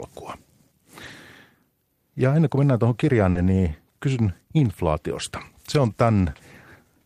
alkua. Ja ennen kuin mennään tuohon kirjaanne, niin kysyn inflaatiosta. Se on tämän